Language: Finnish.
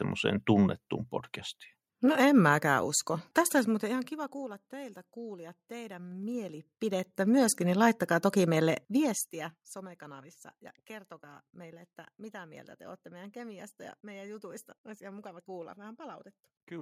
semmoiseen tunnettuun podcastiin. No en mäkään usko. Tästä olisi muuten ihan kiva kuulla teiltä kuulijat teidän mielipidettä myöskin, niin laittakaa toki meille viestiä somekanavissa ja kertokaa meille, että mitä mieltä te olette meidän kemiasta ja meidän jutuista. Olisi ihan mukava kuulla vähän palautetta.